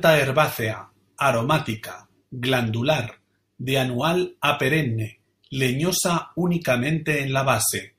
herbácea, aromática, glandular, de anual a perenne, leñosa únicamente en la base.